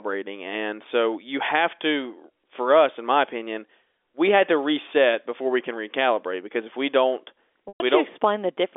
And so you have to, for us, in my opinion, we had to reset before we can recalibrate because if we don't, why don't, we don't you explain the difference